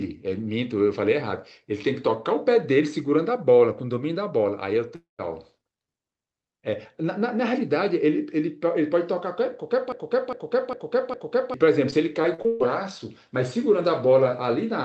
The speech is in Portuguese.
É minto, eu falei errado. Ele tem que tocar o pé dele segurando a bola, com o domínio da bola. Aí é o touchdown. É, na, na, na realidade, ele, ele, ele pode tocar qualquer, qualquer parte por exemplo, se ele cai com o braço, mas segurando a bola ali na